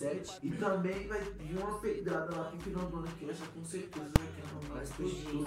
set. E também vai vir uma pedrada lá pro final do ano que essa com certeza vai ter uma mais gostosa